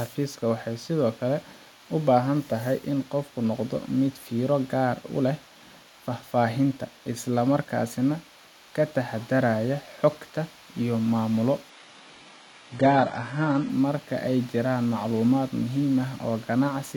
xafiiska waxay sidoo kale u baahan tahay in qofku noqdo mid fiiro gaar ah u leh faahfaahinta, isla markaana ka taxadaraya xogta uu maamulo, gaar ahaan marka ay jiraan macluumaad muhiim ah oo ganacsi